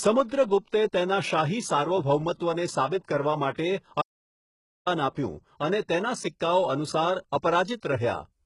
સમુદ્રગુપ્તે તેના શાહી સાર્વભૌમત્વને સાબિત કરવા માટે બલિદાન આપ્યું અને તેના સિક્કાઓ અનુસાર, અપરાજિત રહ્યા.